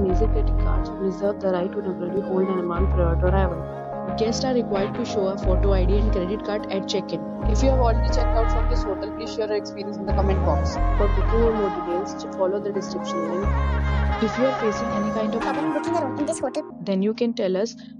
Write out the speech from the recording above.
major credit cards reserve the right to temporarily hold an amount prior to arrival. Guests are required to show a photo ID and credit card at check-in. If you have already checked out from this hotel, please share your experience in the comment box. For booking or more details, follow the description link. If you are facing any kind of problem in booking a room in this hotel, then you can tell us